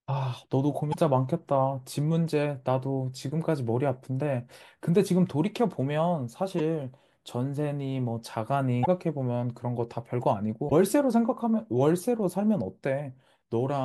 아, 너도 고민 진짜 많겠다. 집 문제, 나도 지금까지 머리 아픈데. 근데 지금 돌이켜보면 사실 전세니 뭐 자가니 생각해보면 그런 거 다 별거 아니고 월세로 생각하면, 월세로 살면 어때? 너랑